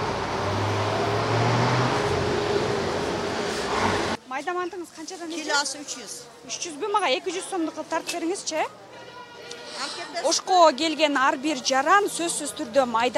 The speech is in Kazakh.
майда мантыңыз канчадан иаы үч жүз үч жүзбү мага эки жүз сомдук кылып тартып бериңизчи э ошко келген ар бир жаран сөзсүз түрдө майда